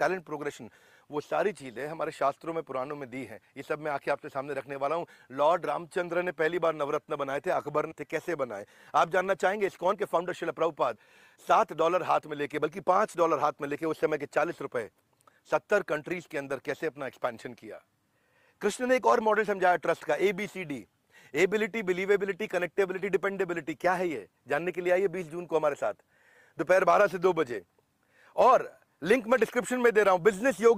talent progression वो सारी चीज़ें हमारे शास्त्रों में पुराणों में दी हैं ये सब मैं आके आपके सामने रखने वाला हूँ लॉर्ड रामचंद्र ने पहली बार नवरत्न बनाए थे अकबर ने थे कैसे बनाए आप जानना चाहेंगे इस्कॉन के फाउंडर शिला प्रभुपाद सात डॉलर हाथ में लेके बल्कि पाँच डॉलर हाथ में लेके उस समय के चालीस रुपये सत्तर कंट्रीज़ के अंदर कैसे अपना एक्सपेंशन किया कृष्ण ने एक और मॉडल समझाया ट्रस्ट का A B C D ability believability connectability dependability क्या है ये जानने के लिए आइए बीस जून को हमारे साथ दोपहर बारह से दो बजे और लिंक मैं डिस्क्रिप्शन में दे रहा हूँ बिजनेस योगा